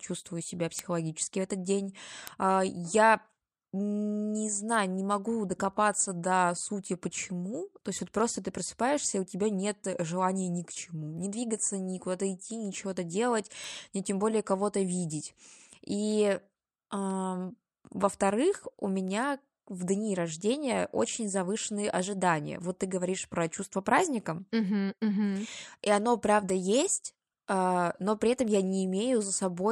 чувствую себя психологически в этот день. А, я не знаю, не могу докопаться до сути почему. То есть вот просто ты просыпаешься, и у тебя нет э, желания ни к чему. Не двигаться, ни куда-то идти, ни чего-то делать, ни тем более кого-то видеть. И э, во-вторых, у меня в дни рождения очень завышенные ожидания. Вот ты говоришь про чувство праздника, uh-huh, uh-huh. и оно правда есть, а, но при этом я не имею за собой